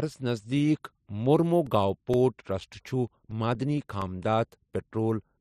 شَہرَس نزدیٖک Mormugao port trust چھُ معدنی خام دھات، پٹرول،